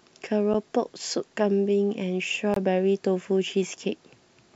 Keropok Soup Kambing and Strawberry Tofu Cheesecake